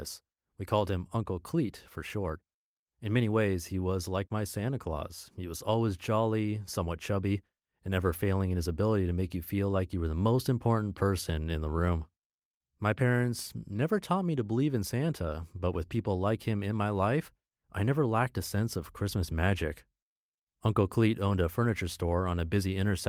We called him Uncle Cleet for short. In many ways, he was like my Santa Claus. He was always jolly, somewhat chubby, and never failing in his ability to make you feel like you were the most important person in the room. My parents never taught me to believe in Santa, but with people like him in my life, I never lacked a sense of Christmas magic. Uncle Cleet owned a furniture store on a busy intersection